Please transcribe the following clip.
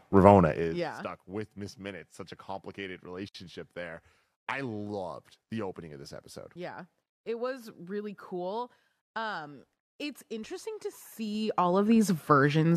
Ravonna is Yeah. stuck with Miss Minutes, such a complicated relationship there. I loved the opening of this episode. Yeah. It was really cool. Um it's interesting to see all of these versions